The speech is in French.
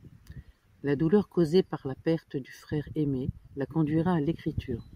La douleur causée par la perte du frère aimé la conduira à l’écriture.